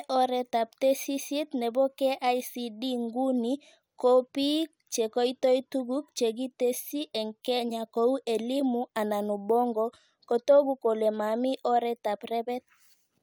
oretab tesisyit nebo KICD nguni ko bik cheikotoi tuguk chekitesyi eng Kenya, kou Elimu anan Ubongo, kotoku kole mami oretab rebet